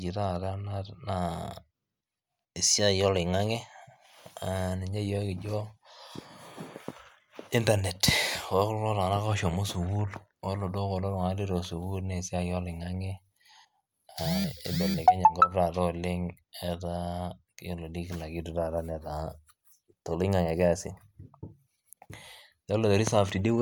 taata naa esiai oloing'ang'e ninye yoook kijo internet ookulo tunganak ooshomo sukuul eaduo okulo tunganak letu epo sukuul naa esiai oloing'ang'e eibelekenye taata enkop oleng etaa iyolo dei kila kitu taata netaa te loing'ang'ae ake easi, iyolo te reserve tedie